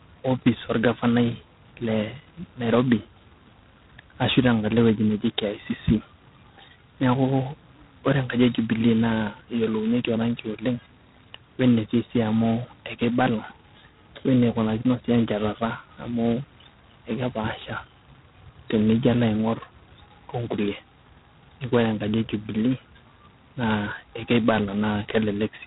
opis orgafanai le nairobi ashu ashu tenkalo ewueji neji KICC niaku ore enkaji e jubilee naa eyiolounyieki orangi oleng wenetii sii amu ekeibala weneikunakino sii enchatata amu ekepaasha tenijo alo aing'orr onkulie neku ore enkaji e jubilee naa ekeibala naa kelelek